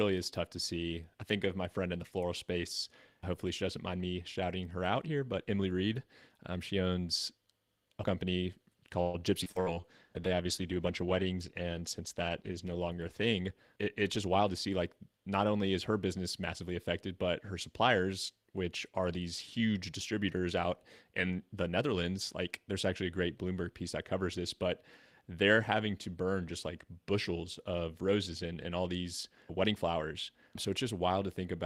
really is tough to see. I think of my friend in the floral space. Hopefully, she doesn't mind me shouting her out here, but Emily Reed, um, she owns a company called Gypsy Floral. They obviously do a bunch of weddings, and since that is no longer a thing, it, it's just wild to see like not only is her business massively affected, but her suppliers which are these huge distributors out in the Netherlands. Like, there's actually a great Bloomberg piece that covers this, but they're having to burn just like bushels of roses and, and all these wedding flowers. So it's just wild to think